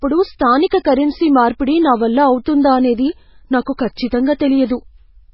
స్థానిక కరెన్సీ మార్పిడి నా వల్ల అవుతుందా అనేది నాకు ఖచ్చితంగా తెలియదు.